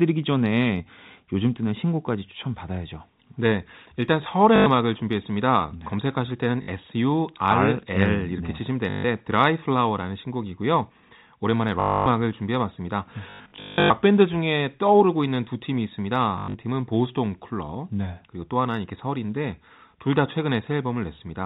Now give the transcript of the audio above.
전에 요즘 뜨는 신곡까지 추천 받아야죠. 네, 일단 설의 음악을 준비했습니다. 네. 검색하실 때는 S U R L 이렇게 네. 치시면 되는데 드라이 플라워라는 신곡이고요. 오랜만에 락 음악을 준비해봤습니다. 네. 최근에 락 밴드 중에 떠오르고 있는 두 팀이 있습니다. 한 팀은 보스톤 쿨러 네. 그리고 또 하나는 이렇게 설인데 둘 다 최근에 새 앨범을 냈습니다.